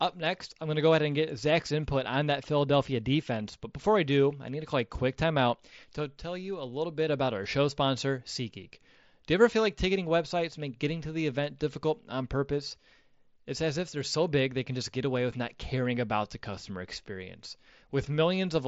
Up next, I'm going to go ahead and get Zack's input on that Philadelphia defense. But before I do, I need to call a quick timeout to tell you a little bit about our show sponsor, SeatGeek. Do you ever feel like ticketing websites make getting to the event difficult on purpose? It's as if they're so big they can just get away with not caring about the customer experience. With millions of